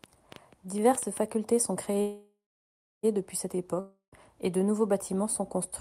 Diverses facultés sont créées depuis cette époque, et de nouveaux bâtiments sont construits.